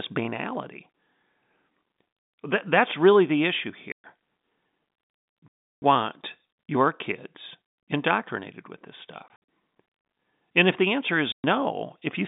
this banality? That, that's really the issue here. Do want your kids indoctrinated with this stuff? And if the answer is no, if you